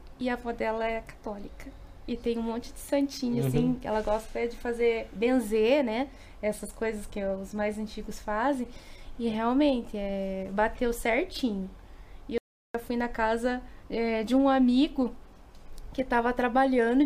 E a avó dela é católica. E tem um monte de santinho, assim, uhum. assim. Ela gosta de fazer benzer, né? Essas coisas que os mais antigos fazem. E realmente, é, bateu certinho. E eu já fui na casa é, de um amigo que estava trabalhando